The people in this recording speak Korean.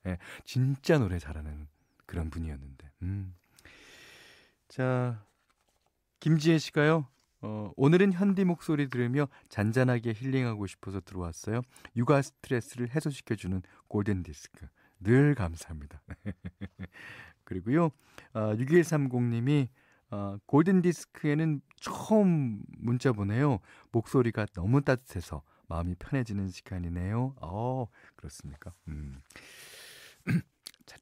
예, 진짜 노래 잘하는 그런 분이었는데. 음. 자, 김지혜 씨가요. 어, 오늘은 현디 목소리 들으며 잔잔하게 힐링하고 싶어서 들어왔어요. 육아 스트레스를 해소시켜주는 골든 디스크. 늘 감사합니다. 그리고요, 아, 6130님이 어, 골든 디스크에는 처음 문자 보내요. 목소리가 너무 따뜻해서 마음이 편해지는 시간이네요. 어, 그렇습니까? 음.